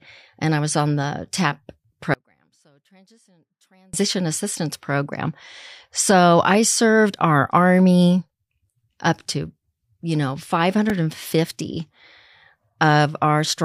and I was on the TAP program, so transition transition assistance program. So I served our army up to, you know, 550 of our